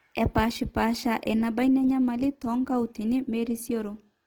epaashipaasha eneba ina nyamali toonkautini. merisioro